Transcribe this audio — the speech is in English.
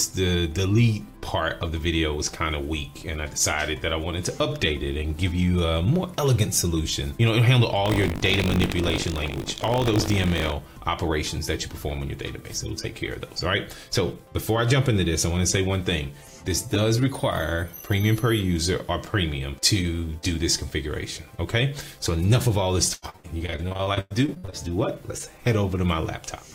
the delete part of the video was kind of weak and I decided that I wanted to update it and give you a more elegant solution. You know, it'll handle all your data manipulation language, all those DML operations that you perform on your database. It'll take care of those, all right? So before I jump into this, I wanna say one thing. This does require premium per user or premium to do this configuration, okay? So enough of all this talking. You guys know I like to do. Let's do what? Let's head over to my laptop.